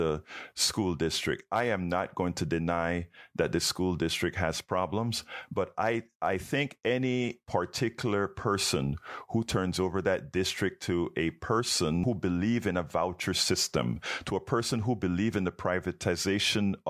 the school district, I am not going to deny that the school district has problems, but I, I think any particular person who turns over that district to a person who believe in a voucher system, to a person who believe in the privatization